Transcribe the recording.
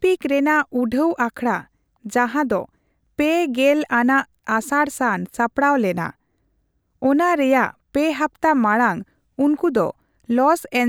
ᱨᱮᱱᱟᱜ ᱩᱰᱷᱟᱹᱣ ᱟᱠᱷᱲᱟ ᱡᱟᱸᱦᱟ ᱫᱚ ᱓᱐ ᱟᱱᱟᱜ ᱟᱥᱟᱲᱼᱥᱟᱱ ᱥᱟᱯᱲᱟᱣ ᱞᱮᱱᱟ, ᱚᱱᱟ ᱨᱭᱟᱜ ᱯᱮ ᱦᱟᱯᱛᱟ ᱢᱟᱬᱟᱝ ᱩᱱᱠᱩ ᱫᱚ ᱞᱚᱥ